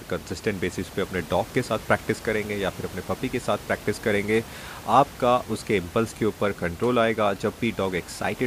consistent basis पे अपने dog के साथ प्रैक्टिस करेंगे या फिर अपने पपी के साथ प्रैक्टिस करेंगे आपका उसके इम्पल्स के ऊपर कंट्रोल आएगा जब भी डॉग एक्साइटेड